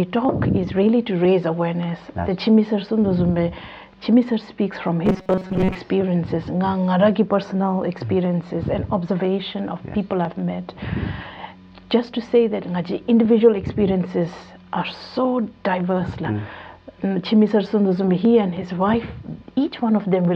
talk is really to raise awareness the chimisar sundo zumbe Chimisa speaks from his personal yes. experiences, Ngangaragi personal experiences and observation of yes. people I've met. Just to say that Ngaji individual experiences are so diverse. Hmm. Mm. Chimisar Sundazumi, he and his wife, each one of them will